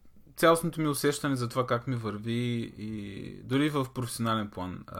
цялостното ми усещане за това как ми върви и дори в професионален план а,